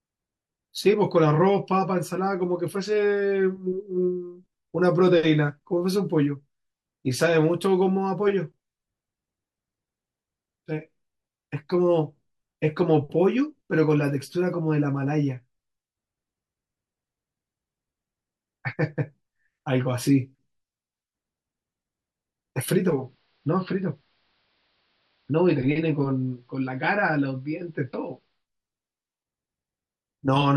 sí, pues con arroz, papa, ensalada, como que fuese un- un- una proteína, como fuese un pollo. Y sabe mucho como a pollo. sí. Es como, es como pollo, pero con la textura como de la malaya, algo así. Es frito, po. no es frito. No, y te viene con, con la cara, los dientes, todo. No,